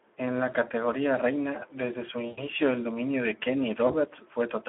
En la categoría reina, desde su inicio el dominio de Kenny Roberts fue